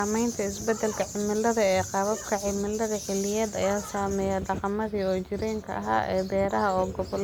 Saamaynta isbeddelka cimiladu ee qaababka cimilada xilliyeed ayaa saameeya dhaqamadii soo jireenka ahaa ee beeraha ee gobollo